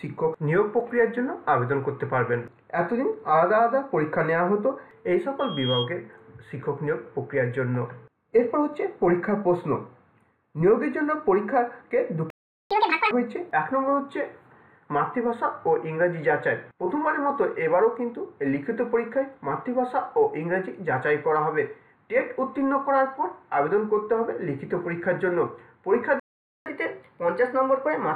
শিক্ষক নিয়োগ প্রক্রিয়ার জন্য আবেদন করতে পারবেন এতদিন আলাদা আলাদা পরীক্ষা নেওয়া হতো এই সকল বিভাগের শিক্ষক নিয়োগ প্রক্রিয়ার জন্য এরপর হচ্ছে পরীক্ষার প্রশ্ন নিয়োগের জন্য পরীক্ষাকে দুটি ভাগে ভাগ করা হয়েছে এক নম্বর হচ্ছে মাতৃভাষা ও ইংরাজি যাচাই প্রথমবারের মতো এবারও কিন্তু লিখিত পরীক্ষায় মাতৃভাষা ও ইংরাজি যাচাই করা হবে টেট উত্তীর্ণ করার পর আবেদন করতে হবে লিখিত পরীক্ষার জন্য পরীক্ষার্থীতে পঞ্চাশ নম্বর করে